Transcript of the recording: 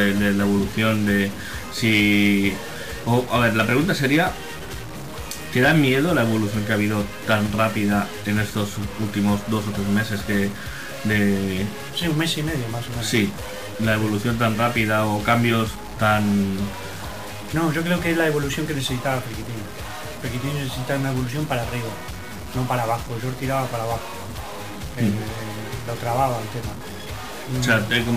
de, la evolución? De si. a ver, la pregunta sería: ¿te da miedo la evolución que ha habido tan rápida en estos últimos dos o tres meses que de. Sí, un mes y medio más o menos. Sí, la evolución tan rápida o cambios tan no, yo creo que es la evolución que necesitaba Friquitín. Friquitín necesitaba una evolución para arriba, no para abajo. Yo tiraba para abajo. Eh, mm. lo trababa el tema. O sea, mm. eh, ¿cómo